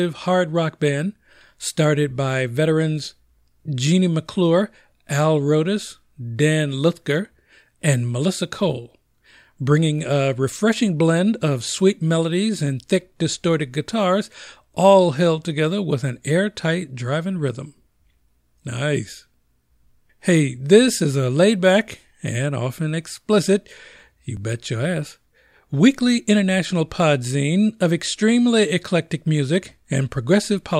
hard rock band started by veterans Jeannie McClure, Al Rodas, Dan Luthger, and Melissa Cole, bringing a refreshing blend of sweet melodies and thick, distorted guitars, all held together with an airtight driving rhythm. Nice. Hey, this is a laid back and often explicit you bet your ass. Weekly international podzine of extremely eclectic music and progressive